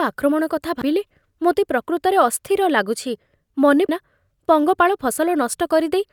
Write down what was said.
ଆକ୍ରମଣ କଥା ଭାବିଲେ ମୋତେ ପ୍ରକୃତରେ ଅସ୍ଥିର ଲାଗୁଛି। ମନେପଡ଼ୁଛି ନା, ପଙ୍ଗପାଳ ଫସଲ ନଷ୍ଟ କରିଦେଇ